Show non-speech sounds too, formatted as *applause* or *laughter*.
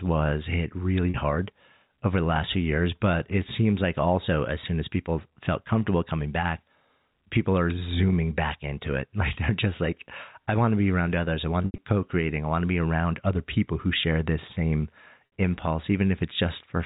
was hit really hard over the last few years. But it seems like also as soon as people felt comfortable coming back, people are zooming back into it. *laughs* Like they're just like, I want to be around others. I want to be co-creating. I want to be around other people who share this same impulse, even if it's just for